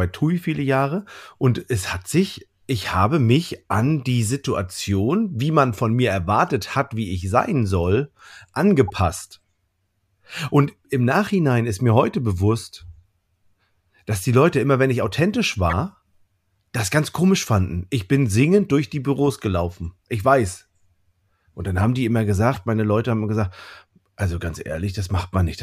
TUI viele Jahre und es hat sich, ich habe mich an die Situation, wie man von mir erwartet hat, wie ich sein soll, angepasst. Und im Nachhinein ist mir heute bewusst, dass die Leute immer, wenn ich authentisch war, das ganz komisch fanden. Ich bin singend durch die Büros gelaufen. Ich weiß. Und dann haben die immer gesagt, meine Leute haben gesagt, also ganz ehrlich, das macht man nicht,